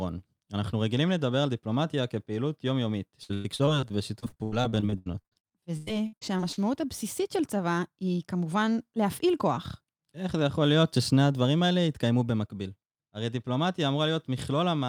אנחנו רגילים לדבר על דיפלומטיה כפעילות יומיומית של תקשורת ושיתוף פעולה בין מדינות. וזה כשהמשמעות הבסיסית של צבא היא כמובן להפעיל כוח. איך זה יכול להיות ששני הדברים האלה יתקיימו במקביל? הרי דיפלומטיה אמורה להיות מכלול